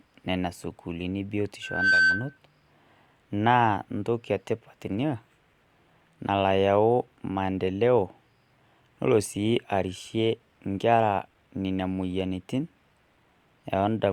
nenia sukkulini biotisho o damunot, naa ntoki etipaat enia nalo ayau maendeloo elo sii arishe nkerra nenia moyarritin eo